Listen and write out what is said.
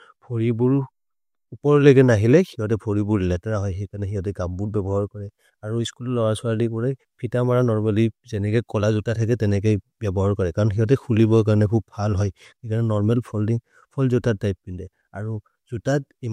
फोरि बुरु उपर् लेगे नहिले। हिहतर् फोरि बुरु लतेर होइ। हिहतर् गम्बुद् बेभहर् करे अरु इस्कुलो लरस्वलि मुरे फितमर नोर्मलि जेनेके कोल जुत थके। तेनेके बेभहर् करे, करो हिहतर् खुलि बुरु कर्ने फु फल् होइ हिहतर् नोर्मल् फोल्दिन्ग्। फल् जुत त्य्पे पिन्दे। अरु जुत